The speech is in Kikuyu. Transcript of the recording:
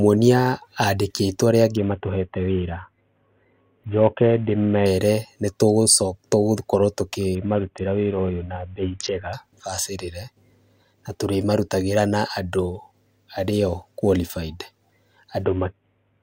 kũmwonia andĩki arĩa angĩ matũhete wĩra, njoke ndĩmere nĩ tũgũkorwo tũkĩmarutĩra wĩra ũyũ na mbei njega bacĩrĩre, na tũrĩ marutagĩra na andũ arĩo qualified andũ